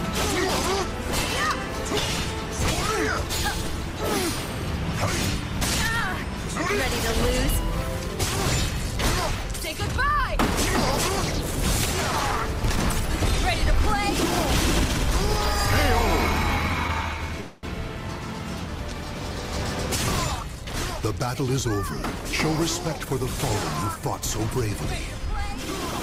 Ready to lose? Say goodbye! the battle is over, show respect for the fallen who fought so bravely.